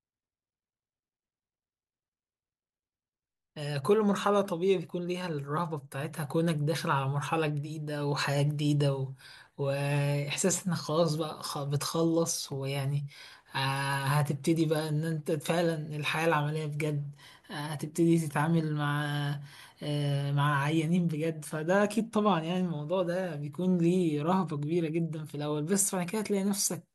آه، كل مرحله طبيعي بيكون ليها الرهبه بتاعتها كونك داخل على مرحله جديده وحياه جديده و... واحساس انك خلاص بقى خ- بتخلص ويعني آه، هتبتدي بقى ان انت فعلا الحياه العمليه بجد آه، هتبتدي تتعامل مع آه، مع عيانين بجد فده اكيد طبعا يعني الموضوع ده بيكون ليه رهبه كبيره جدا في الاول بس بعد كده تلاقي نفسك